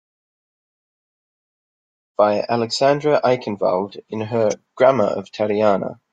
indicate the orthography used by Alexandra Aikhenvald in her "Grammar of Tariana".